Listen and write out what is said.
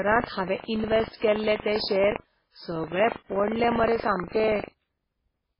हांवें इन्वॅस्ट केल्ले ते शॅर सगळे पडले मरे सामके.